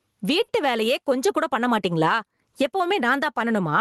வீட்டு வேலையே கொஞ்சம் கூட பண்ண மாட்டிங்களா எப்பவுமே நான் தான் பண்ணனும்மா